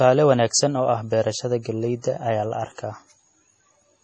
Tusaale wanaagsan oo ah beerashada galleyda ayaa la arkaa.